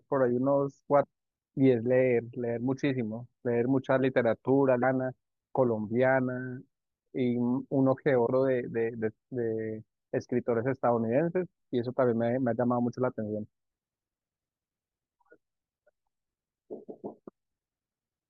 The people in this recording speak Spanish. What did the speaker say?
por ahí unos cuatro y es leer, leer muchísimo, leer mucha literatura, hispanoamericana, colombiana y un- uno que otro de, de, de- de escritores estadounidenses y eso también me, me ha llamado mucho la atención.